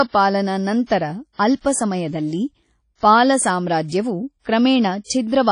ದೇವಪಾಲನ ನಂತರ ಅಲ್ಪಸಮಯದಲ್ಲಿ, ಪಾಲ ಸಾಮ್ರಾಜ್ಯವು ಕ್ರಮೇಣ